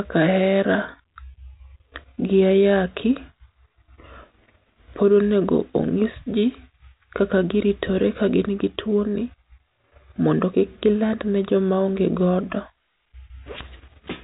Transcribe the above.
kahera gi ayaki pod onego ong'is jii kaka giritore ka gin gi two ni mondo kik giland ne jomaonge godo.